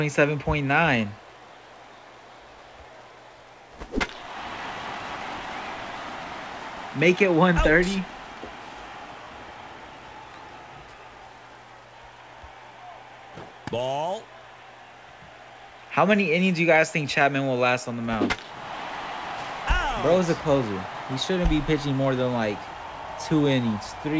127.9. Make it 130. Ouch. How many innings do you guys think Chapman will last on the mound? Ouch. is a closer. He shouldn't be pitching more than like two innings, three